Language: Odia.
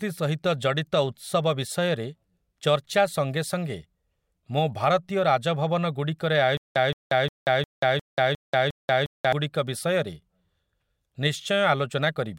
ସହିତ ଜଡ଼ିତ ଉତ୍ସବ ବିଷୟରେ ଚର୍ଚ୍ଚା ସଙ୍ଗେ ସଙ୍ଗେ ମୁଁ ଭାରତୀୟ ରାଜଭବନଗୁଡ଼ିକରେ ଆୟୋଜିତ ଉତ୍ସବଗୁଡ଼ିକ ବିଷୟରେ ନିଶ୍ଚୟ ଆଲୋଚନା କରିବି